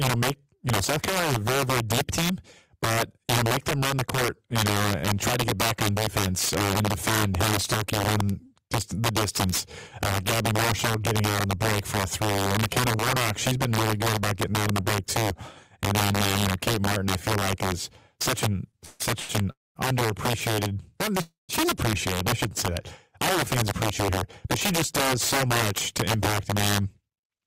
you know make you know South Carolina is a very very deep team but you know, make them run the court, you know, and try to get back on defense uh, and defend. Hannah Stuelke running just the distance. Uh, Gabby Marshall getting out on the break for a three, or McKenna Warnock. She's been really good about getting out on the break too. And then uh, you know, Kate Martin, I feel like is such an such an underappreciated. I um, mean, she's appreciated. I shouldn't say that. Iowa fans appreciate her, but she just does so much to impact a game.